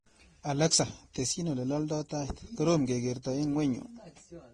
Alexa, tesyi olelaldai tait, korom kekerta eng ng'weny yu.